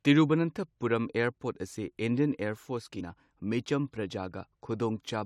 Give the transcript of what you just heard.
Thiruvananthapuram airport ꯑꯁꯤ Indian air ꯐꯣꯔꯁꯀꯤ ꯂꯣꯏꯅꯅ ꯃꯤꯆꯝ ꯄ꯭ꯔꯖꯥꯒ ꯈꯨꯗꯣꯡꯆꯥꯕ